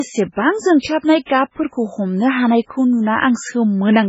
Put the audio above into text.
इसेबां जोंख्लाबनाय गाबफोरखौ हमनो हानायखै नुना आं सोमो नांदों!